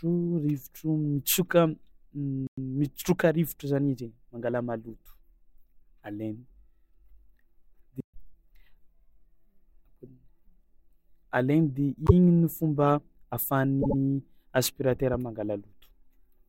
rivotro mitsoka mitsoka rivotro zany izy e mangala maloto alainy de alainy de igny ny fomba ahafahan'ny aspiratera mangala loto.